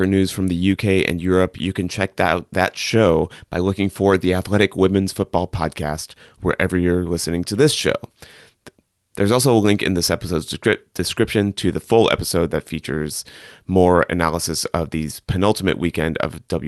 news from the UK and Europe, you can check out that show by looking for the Athletic Women's Football Podcast wherever you're listening to this show. There's also a link in this episode's description to the full episode that features more analysis of these penultimate weekend of